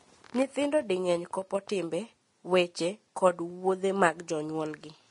Nyithindo di mang’eny kopo timbe, weche, kod wuodhe mag jonyuolgi.